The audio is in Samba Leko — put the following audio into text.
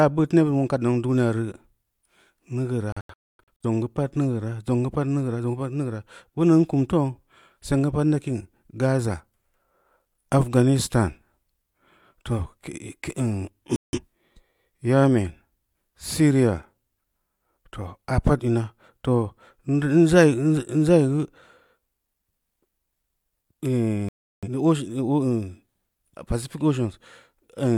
baneu teu nebid muong kadn zong duniya roo neugeura, zong geu pad neu geura, zongeu pad neugeera, zong geu pad neugera, beunuu n kum teu zong seng geu pad na kim, gazah, afganistan, too, keu imm yamb silia, too tin